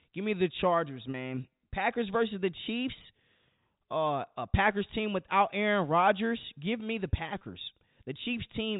give me the Chargers, man. Packers versus the Chiefs. Uh, a Packers team without Aaron Rodgers. Give me the Packers. The Chiefs team